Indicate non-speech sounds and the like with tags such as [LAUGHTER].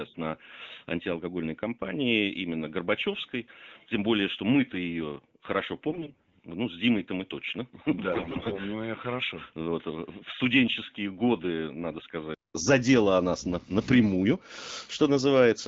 на антиалкогольной кампании, именно Горбачевской. Тем более, что мы-то ее хорошо помним, ну, с Димой-то мы точно. [LAUGHS] Да, мы помним ее хорошо. Вот. В студенческие годы, надо сказать, задела она нас напрямую, что называется.